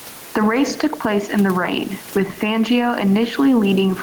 The race took place in the rain, with Fangio initially leading